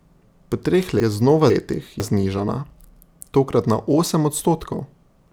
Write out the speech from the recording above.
Po treh letih je znova znižana, tokrat na osem odstotkov.